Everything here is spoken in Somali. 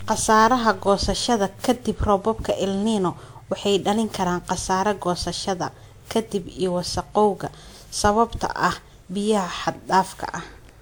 Khasaaraha goosashada ka dib Roobabka El Niño waxay dhalin karaan khasaare goosashada ka dib iyo wasakhowga sababtoo ah biyaha xad dhaafka ah."